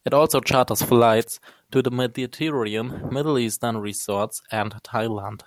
It also charters flights to the Mediterranean, Middle Eastern resorts and Thailand.